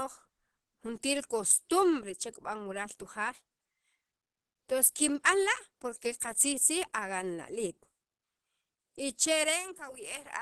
juntir costumbre che kib'an wural tujaal tons kinb'an la' rimal qatzijtzij agan li aliit y cheren kawiyb'ej ra'at